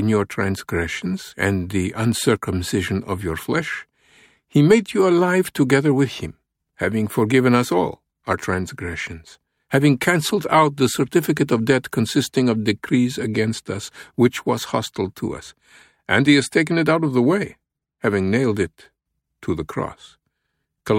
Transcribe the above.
your transgressions and the uncircumcision of your flesh, he made you alive together with him, having forgiven us all our transgressions, having cancelled out the certificate of debt consisting of decrees against us, which was hostile to us, and he has taken it out of the way, having nailed it to the cross.